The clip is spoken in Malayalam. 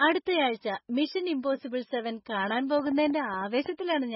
അടുത്തയാഴ്ച മിഷൻ ഇംപോസിബിൾ സെവൻ കാണാൻ പോകുന്നേന്‍റെ ആവേശത്തിലാണ് ഞാന്‍.